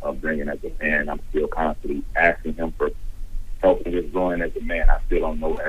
upbringing as a man. I'm still constantly asking him for help and just growing as a man. I still don't know